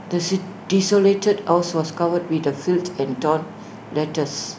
this desolated house was covered with the filth and torn letters